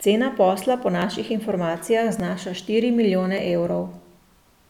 Cena posla po naših informacijah znaša štiri milijone evrov.